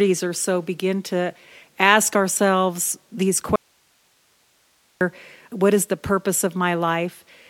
30s or so, begin to ask ourselves these questions What is the purpose of my life?